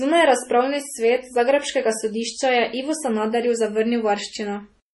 Zunajrazpravni svet zagrebškega sodišča je Ivu Sanaderju zavrnil varščino.